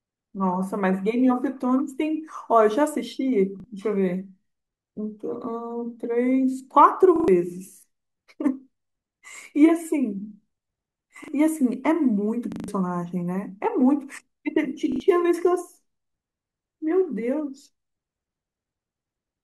Nossa, mas Game of Thrones tem. Ó, eu já assisti, deixa eu ver, um, dois, três, quatro vezes. E assim, e assim, é muito personagem, né? É muito. E te- ti- Tinha vez que eu. ass- Meu Deus,